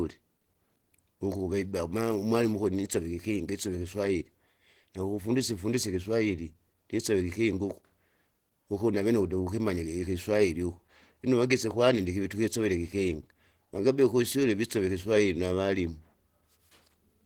uku vaibea uma umwalimu uko ninsove ikikinga isove ikiswahili, naukukufundiusa ifundisa ikiswahili, ndisove ikikinga uku. Uku navene ukutu ukimanya iki- ikiswahili uku. Lino vangise kwani ndikivi tukisovera ikikinga, vangabie kusyule visove ikiswahili navalimu.